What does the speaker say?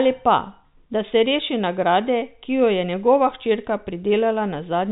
pa, da se reši nagrade, ki jo je njegova hčerka pridelala na zadnjem